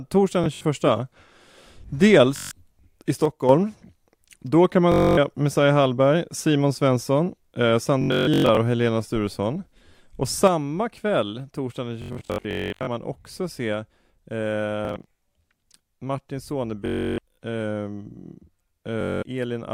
torsdagen den 21. Dels i Stockholm, då kan man se Messiah Hallberg, Simon Svensson, eh, Sandra Ilar och Helena Sturesson. Och samma kväll, torsdagen den 21 april, kan man också se eh, Martin Soneby, eh, Eh, Elin